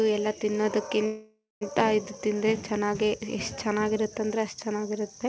ಎಲ್ಲ ತಿನ್ನೋದಕ್ಕಿಂತ ಇದು ತಿಂದರೆ ಚೆನ್ನಾಗೆ ಎಷ್ಟು ಅಂದ್ರೆ ಅಷ್ಟು ಚೆನ್ನಾಗಿರುತ್ತೆ